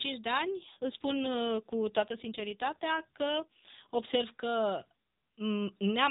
de ani, îți spun uh, cu toată sinceritatea că observ că ne-am